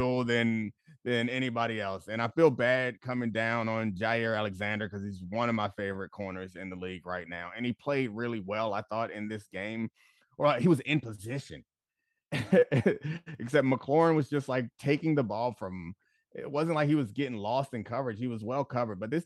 than than anybody else. And I feel bad coming down on Jaire Alexander because he's one of my favorite corners in the league right now. And he played really well, I thought, in this game. Or he was in position. Except McLaurin was just like taking the ball from it wasn't like he was getting lost in coverage. He was well covered, but this